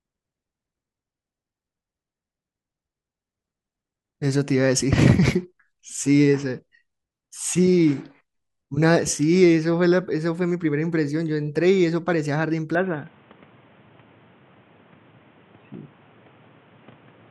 eso te iba a decir. Sí, ese, sí, una, sí, eso fue la, eso fue mi primera impresión, yo entré y eso parecía Jardín Plaza. Sí.